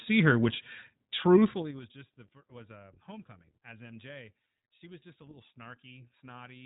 see her, which truthfully was just the, was a uh, homecoming as MJ, she was just a little snarky, snotty,